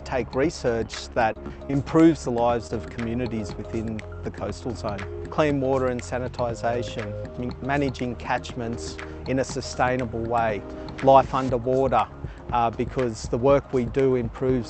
undertake research that improves the lives of communities within the coastal zone. Clean water and sanitisation, managing catchments in a sustainable way, life underwater, uh, because the work we do improves